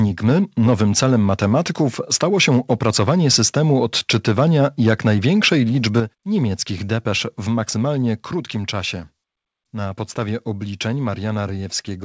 Enigmy, nowym celem matematyków stało się opracowanie systemu odczytywania jak największej liczby niemieckich depesz w maksymalnie krótkim czasie. Na podstawie obliczeń Mariana Ryjewskiego